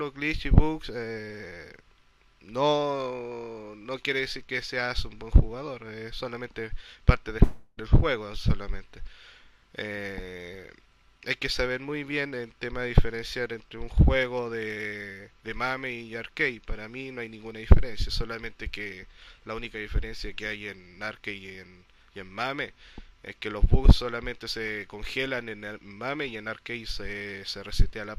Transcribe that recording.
los glitches y bugs eh, no, quiere decir que seas un buen jugador, es solamente parte de el juego, solamente. Eh, hay que saber muy bien el tema de diferenciar entre un juego de, mame y arcade. Para mí no hay ninguna diferencia, solamente que la única diferencia que hay en arcade y en, mame es que los bugs solamente se congelan en el mame y en arcade se, se resetea la